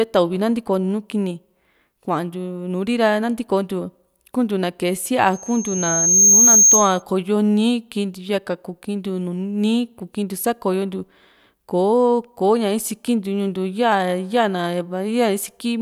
veta uvi nanintikontiu nùù kini kuantiu nùù ri ra ntokotukuntiu kuntiu na kee sí´a kuntiu na nu nanto´a koyo nìì kii´ntiu yaka kiintiu nìì kukintiu sakoyontiu kò´o kò´o ña isintiu ñuu ntiu ya ya ná va isiki